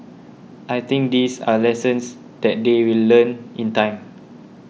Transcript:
I think these are lessons that they will learn in time